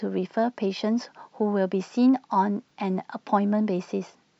to refer patients who will be seen on an appointment basis